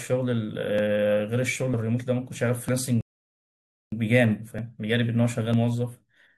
شغل ال آه، غير الشغل الريموت ده ممكن شغال فريلانسنج بجانب فاهم بجانب إن هو شغال موظف